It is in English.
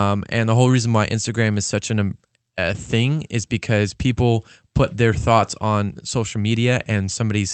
um, and the whole reason why instagram is such an um, a thing is because people put their thoughts on social media and somebody's